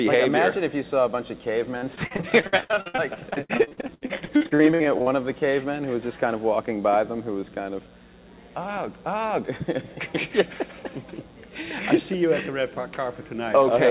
behavior. Like imagine if you saw a bunch of cavemen standing around and like screaming at one of the cavemen who was just kind of walking by them, who was kind of, ugh, ugh. I see you at the red carpet tonight. Okay,